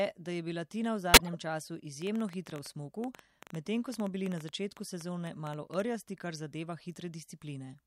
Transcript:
da je bila Tina v zadnjem času izjemno hitra v smuku, medtem ko smo bili na začetku sezone malo rjasti kar zadeva hitre discipline.